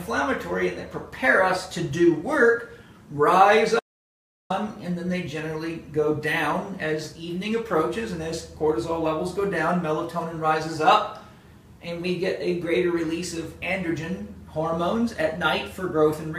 inflammatory and that prepare us to do work, rise up sun and then they generally go down as evening approaches and as cortisol levels go down melatonin rises up and we get a greater release of androgen hormones at night for growth and